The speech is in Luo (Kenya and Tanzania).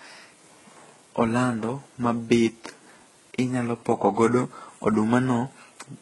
olando mabith inyalo pokogodo odumano